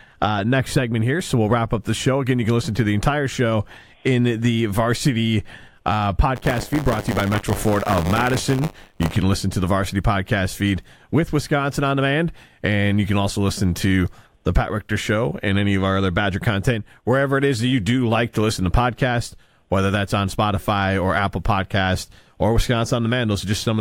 uh, next segment here. So we'll wrap up the show. Again, you can listen to the entire show in the varsity uh, podcast feed brought to you by Metro Ford of Madison. You can listen to the varsity podcast feed with Wisconsin On Demand, and you can also listen to the Pat Richter Show, and any of our other Badger content, wherever it is that you do like to listen to podcasts, whether that's on Spotify or Apple Podcast or Wisconsin on the Those just some of